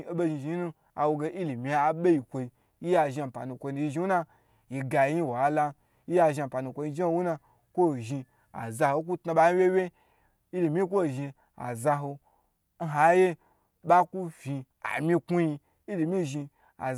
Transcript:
obo manayi nu ya zhi apma n kwoyi yi ga yinyi wahala kwoyi zhin azaho ku tna bayi wye wye yi, ilimi zhi azaho ba ka fi ga miknu yin ilimi zhi